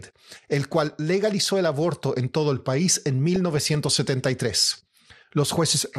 el cual legalizó el aborto en todo el país en 1973. Los jueces